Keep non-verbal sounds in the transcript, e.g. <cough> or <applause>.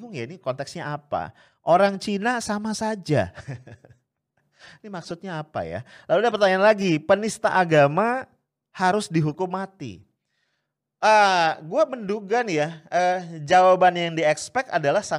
bingung ya ini konteksnya apa orang Cina sama saja <laughs> ini maksudnya apa ya lalu ada pertanyaan lagi penista agama harus dihukum mati Uh, ah, gue menduga nih ya, uh, jawaban yang di expect adalah sangat